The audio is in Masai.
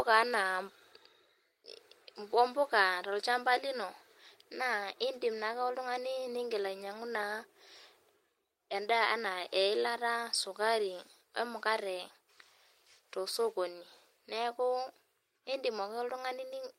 ompuka tolchamba lino na indim. Ake oltungani nigil ainyangu eilata sukari emukate tosokoni neaku indim ake oltungani